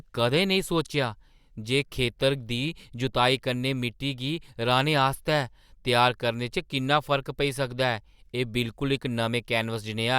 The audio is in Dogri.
कदें नेईं सोचेआ जे खेतरै दी जुताई कन्नै मिट्टी गी राह्‌ने आस्तै त्यार करने च किन्ना फर्क पेई सकदा ऐ। एह् बिलकुल इक नमें कैनवस जनेहा